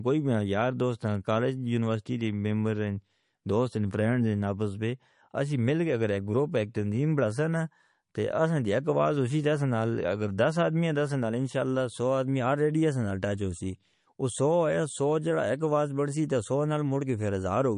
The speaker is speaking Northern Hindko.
کوئی بھی ہیں یار دوست ہیں کالج یونیورسٹی دے میمبر ہیں دوست ہیں پرینڈ ہیں۔ آپس پہ ایسی مل کے اگر گروپ ایک دن دین براتے ہیں تو اساں جی ایک آواز اسی تاسنا اگر دس آدمی ہیں دسنا انشاءاللہ سو آدمی آریڈی ہیں سنال ٹاچ ہوں سی۔ اس سو ہے سو جیڑا ایک آواز بڑھی سی تو سو نال مڑ کے پھر ہزار ہو